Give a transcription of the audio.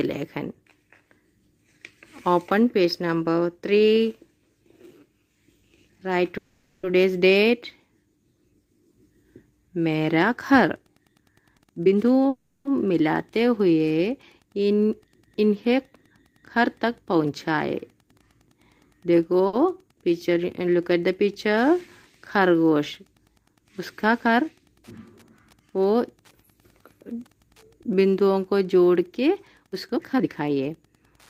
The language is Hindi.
lekhan Open page number 3. Write today's date. mera घर bindu milate हुए in inhe घर तक पहुंचाए देखो picture look at the picture खरगोश उसका खर वो बिंदुओं को जोड़ के उसको खर दिखाइए फिर